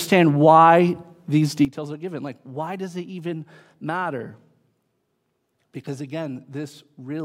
understand why these details are given. Like, why does it even matter? Because again, this